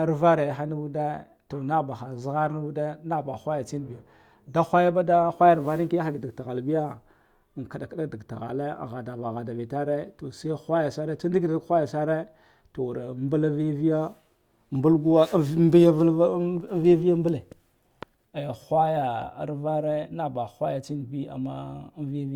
arvere nuvu da, to nahbaha zighar nuud nahbaha what yatsinbiyo da whaba whagar varinki dak tighal biya an kiɗ kida dig tighale a ghada va ghadava tare, to sai whaya sare tsa ndikira whaya sare to wuaran mbulan viya viya mbul guwa av biya vilv an inyaviya mbule eh uhaya arvare nahba whaya tsubi kuma nan viya